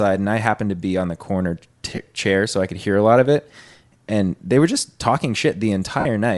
side, and I happened to be on the corner t- chair so I could hear a lot of it. And they were just talking shit the entire night